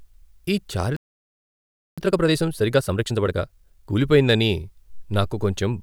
ఈ చారిత్రక ప్రదేశం సరిగా సంరక్షించబడక, కూలిపోయిందని నాకు కొంచెం